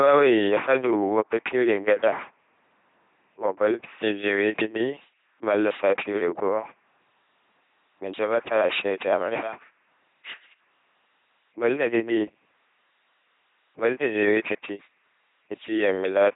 wawai yahdu wakkatire gada ba balde jewedidi malla satire goo, mi jaabata ceede am re'a. Balde didi, balde jewedidi hetciyam mi laato